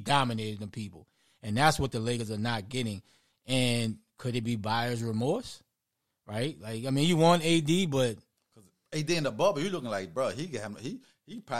dominated them people. And that's what the Lakers are not getting. And could it be buyer's remorse? Right? Like, I mean, you want AD, but AD in the bubble, you looking like, bro, he have, he he probably